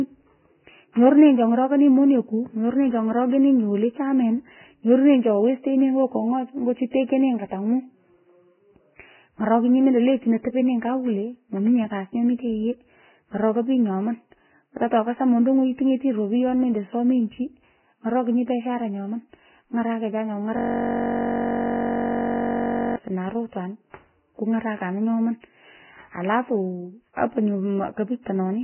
nyoronenyi cho nu ny'orokonenyi, moneku, nyorunenyi cho ng’orokonenyi wole chamen. nyorunenmyi cho westeeneny ngo king’ot ngo chu tekenenyi katanga. Ny’orokinyi mendo le atino tepenenyi kuu kwolee momente kasi nyo miteny, yighee, ngorokoi pich nyoman, ata tokasa mondang’u itiny’etinyi ropuyon mendo someny, chi ny’orokinyi, biashara nyoma, kung’arakecha nyu asna arotwan kuny’arakiinin nyoman. Alafu oponinyu kopich to noni,